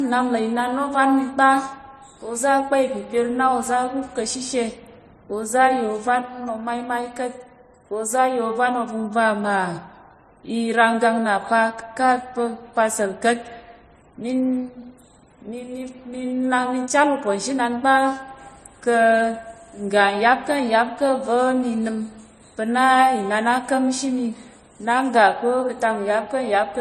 nnap nlà inan ôvan mi kpa, oza̱ á kpan ipipir na oza̱ á rup ka̱ shishe, oza̱ á yà ovan omaimai ka̱t, oza̱ á yà ovan ovəng va mà iranggang na pa ka̱t pa̱ pal asa̱l ka̱t. mi mi mi nak mi chal uponzhi nan kpa ka̱ nggga nyap ká̱ nyap va̱ mi nəm pa̱ na inan á ka̱mshi mi na n ga ká̱ ka̱ tak nyap ká̱ nyap ká̱